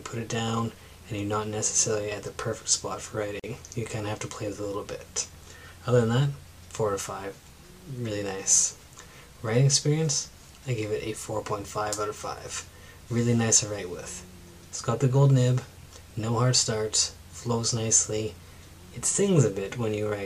put it down, and you're not necessarily at the perfect spot for writing. You kind of have to play with it a little bit. Other than that, four or five. Really nice. Writing experience, I give it a 4.5 out of 5. Really nice to write with. It's got the gold nib, no hard starts, flows nicely. It sings a bit when you